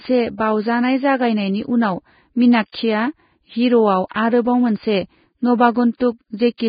बाउजानाय जागायनायनि उनाव, मीनाक्षीआ हीर'आव आरोबाव मोनसे नवागन्तुक जैकी